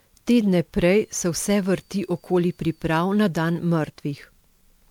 Tedne prej se vse vrti okoli priprav na dan mrtvih.